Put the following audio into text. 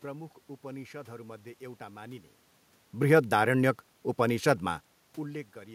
प्रमुख उपनिषदहरूमध्ये एउटा मानिने बृहदारण्यक उपनिषदमा उल्लेख